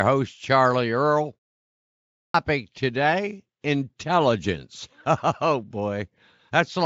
host, Charlie Earl. topic today intelligence. Oh, boy. That's